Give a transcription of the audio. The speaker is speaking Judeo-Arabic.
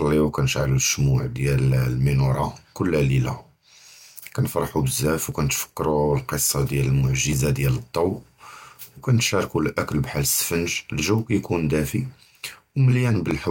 וְכַּנִּשְּׁעַלּוּ אֶל-שְׁמוֹאוֹת דִיָּאל אֶל-מֵינוֹרָה. כֻּל לַיְלָה כַּנִּפְרַחּוּ בְּזַבַּא, וְכַּנִּתְפַכְּרוּ אֶל-קִסָּה דִיָּאל אֶל-מֻעְגָּזָה דִיָּאל אֶל-נוּר. כַּנִּתְשָּׁרְקוּ אֶל-אָכְל בְּחַאל אֶל-סַפְנְגּ, אֶל-גַּ'וּ כַּיֻּקוּן דָּאפי, וּמְלִיָאן בְּאֶל-חֻבּ